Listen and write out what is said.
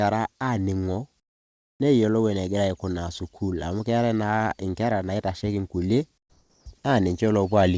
inkera aning'o neyiolou enegira aikunaa sukul amu keetae naa inkera naitasheki inkulie naa ninche lopuo aliki